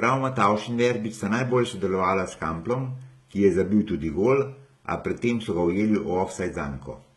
Prav Matavž in Verbič sta najbolje sodelovala s Kamplom, ki je zabil tudi gol, a pred tem so ga ujeli v ofsajd zanko.